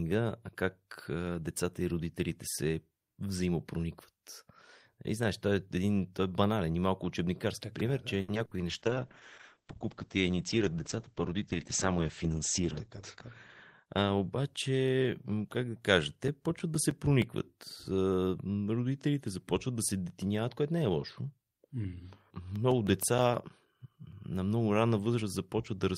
как децата и родителите се взаимопроникват. И знаеш, той е, един, той е банален и малко учебникарски така, пример, да. че някои неща покупката я инициират децата, па родителите само я финансират. Така, така. А, обаче, как да кажа, те почват да се проникват. А, родителите започват да се детиняват, което не е лошо. Mm. Много деца на много рана възраст започват да